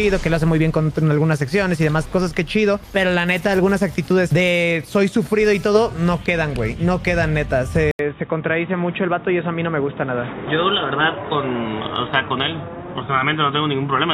chido, que lo hace muy bien con, en algunas secciones y demás cosas que chido. Pero la neta, algunas actitudes de soy sufrido y todo, no quedan, güey. No quedan, neta. Se, se contradice mucho el vato y eso a mí no me gusta nada. Yo, la verdad, con, o sea, con él personalmente no tengo ningún problema.